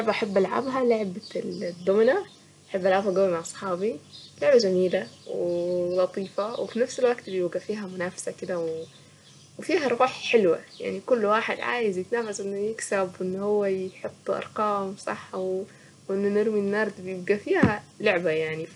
احب العبها لعبة الدمنة احب العبها قوي مع اصحابي لعبة جميلة ولطيفة وفي نفس الوقت بيبقى فيها منافسة كده وفيها روح حلوة يعني كل واحد عايز يتنافس انه يكسب وان هو يحط ارقام صح وانه نرمي النرد بيبقى فيها لعبة يعني بيبقى